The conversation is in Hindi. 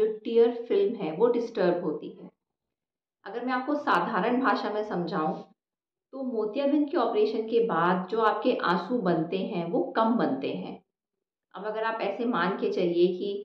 जो टीयर फिल्म है वो डिस्टर्ब होती है अगर मैं आपको साधारण भाषा में समझाऊं तो मोतियाबिंद के ऑपरेशन के बाद जो आपके आंसू बनते हैं वो कम बनते हैं अब अगर आप ऐसे मान के चलिए कि